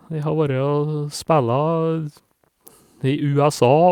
Jeg har vorre og spella s i USA